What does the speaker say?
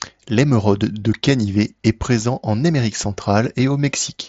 L'Émeraude de Canivet est présent en Amérique centrale et au Mexique.